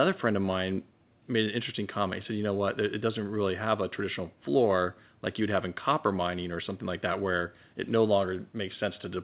friend of mine made an interesting comment he said you know what it doesn't really have a traditional floor like you'd have in copper mining or something like that where it no longer makes sense to